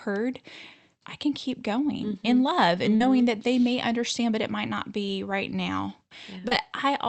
heard, I can keep going mm-hmm. in love and knowing mm-hmm. that they may understand, but it might not be right now but I